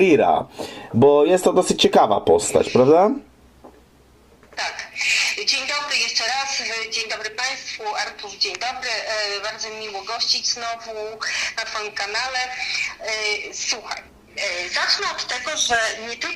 Greera, bo jest to dosyć ciekawa postać, prawda? Tak. Dzień dobry jeszcze raz. Dzień dobry Państwu. Artur, dzień dobry. E, bardzo mi miło gościć znowu na Twoim kanale. E, słuchaj, E, zacznę od tego, że nie tylko